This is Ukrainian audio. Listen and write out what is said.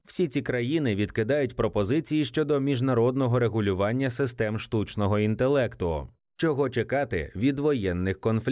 Всі ці країни відкидають пропозиції щодо міжнародного регулювання систем штучного інтелекту, чого чекати від воєнних